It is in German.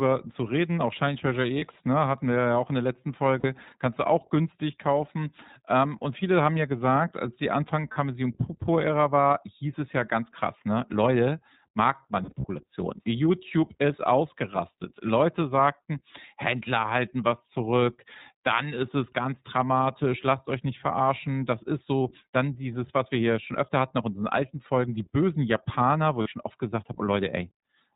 zu reden. Auch Shiny Treasure X, ne, hatten wir ja auch in der letzten Folge, kannst du auch günstig kaufen. Ähm, und viele haben ja gesagt, als die Anfang Kamesium Pupo-Ära war, hieß es ja ganz krass, ne? Leute, Marktmanipulation. YouTube ist ausgerastet. Leute sagten, Händler halten was zurück, dann ist es ganz dramatisch, lasst euch nicht verarschen, das ist so. Dann dieses, was wir hier schon öfter hatten, auch in unseren alten Folgen, die bösen Japaner, wo ich schon oft gesagt habe, oh Leute, ey,